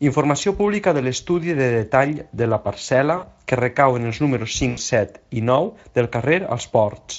Informació pública de l'estudi de detall de la parcel·la que recau en els números cinc, set i nou del carrer Els Ports.